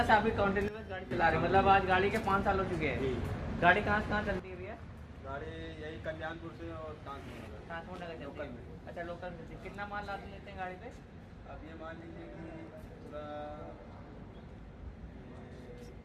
से आप कंटिन्यूस गाड़ी चला रहे हैं मतलब आज गाड़ी के पाँच साल हो चुके हैं गाड़ी कहाँ से कहाँ चलती है भैया गाड़ी यही कल्याणपुर से और ट्रांसपोर्ट नगर लोकल में अच्छा लोकल में से कितना माल लाते लेते हैं गाड़ी पे अब ये मान लीजिए